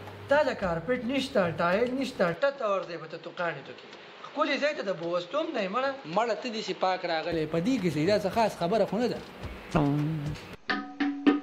تا د کارپټ نشته ټایل نشته ټټ اور دی به ته توقانې تو کې ښکلي ځای ته د بوستوم دی مړه مړه ته داسې پاک راغلی په دې کې سیدا څه خاص خبره خو نه ده